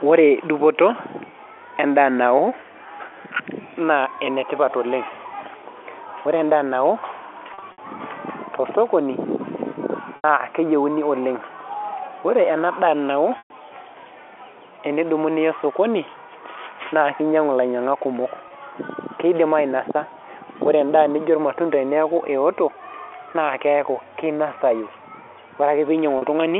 Ore dupoto endaa nao, naa enetipat oleng. Ore endaa nao, tosokoni naa keyieuni oleng. Ore enadaa nao, enidumu niya osokoni, naa kinyang'u ilainyang'ak kumok. Kidim ainasa. Ore endaa nijo irmatunda eneeku eoto, na keeku kinosayu. Ore ake pinyang'u oltung'ani,